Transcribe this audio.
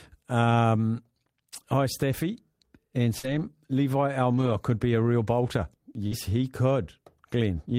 Um, hi, Steffi and Sam. Levi Aumua could be a real bolter. Yes, he could, Glenn. Yes,